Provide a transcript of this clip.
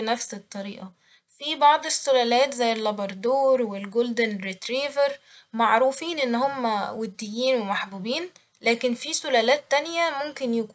بنفس الطريقة ، في بعض السلالات زي اللابردور والجولدن ريتريفر معروفين إن هما وديين ومحبوبين ، لكن في سلالات تانية ممكن